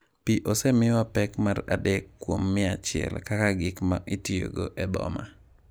Pi osemiwa pek mar 3 kuom mia achiel kaka gik ma itiyogo e boma.